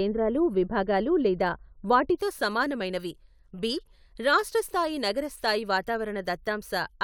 కేంద్రాలు విభాగాలు లేదా వాటితో సమానమైనవి, బి, రాష్ట్ర స్థాయి నగర స్థాయి వాతావరణ దత్తాంశ